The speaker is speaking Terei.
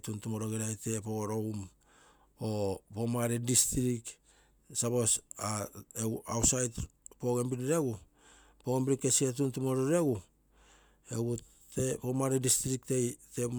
tee pogoro umm or pogomma ere districk, egu bougainville kesige tuntumoru regu outside bougainville regu pogomma gere districk